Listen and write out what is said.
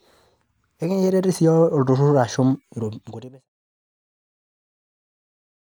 .enkiretu sii olturtur ashum inkuti pisai inonok metaa iyata olchumati